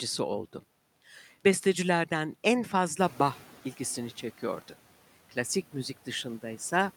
oldu. Bestecilerden en fazla Bach ilgisini çekiyordu. Klasik müzik dışında ise